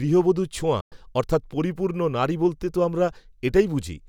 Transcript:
গূহবধূর ছোঁয়া, অর্থাত্ পরিপূর্ণ নারী বলতে, তো আমরা, এটাই বুঝি